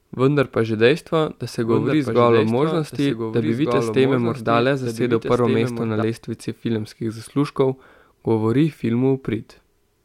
Vendar pa že dejstvo, da se govori zgolj o možnosti, da bi Vitez teme morda le zasedel prvo mesto na lestvici filmskih zaslužkov, govori filmu v prid.